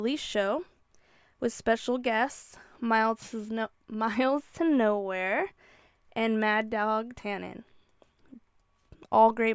release show with special guests Miles to, no- Miles to Nowhere and Mad Dog Tannen. All great